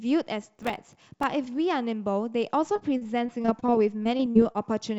viewed as threats but if we are nimble they also present Singapore with many new